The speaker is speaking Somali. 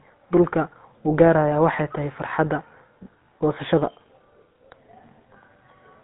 dhulka wuu garanayaa waxa ay tahay farxadda goosashada.